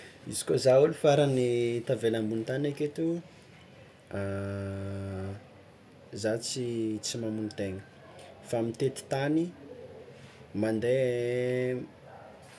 Izy koa zah olo farany tavela ambon'ny tany aketo, zah tsy tsy mamono tegna fa mitety tany, mande